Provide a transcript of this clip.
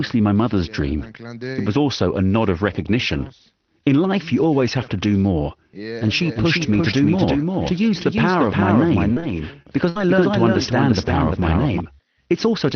mostly my mother's dream. It was also a nod of recognition. In life, you always have to do more, and she pushed me to do more, to use the power of my name, because I learned to understand the power of my name. It's also to